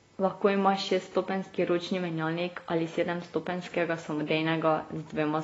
Lahko ima šeststopenjski ročni menjalnik ali sedemstopenjskega samodejnega z dvema